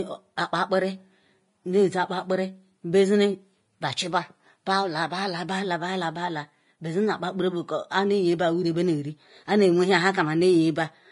akpa-akpa akperi nezi akpa-akperi, nezine ba-ch-baa baala baala bala bedina kpa akperi oge ka obu aneyeba wuri beneri anyi newe-hianhakam aneyeba